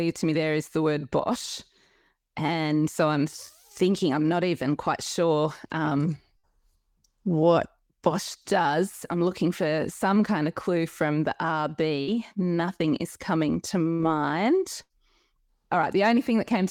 to me there is the word Bosch. And so I'm thinking, I'm not even quite sure um, what Bosch does. I'm looking for some kind of clue from the RB. Nothing is coming to mind. All right, the only thing that came